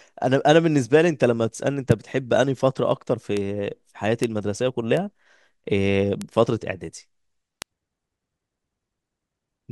انا انا بالنسبه لي انت لما تسالني انت بتحب انهي فتره اكتر في في حياتي المدرسيه كلها إيه فتره اعدادي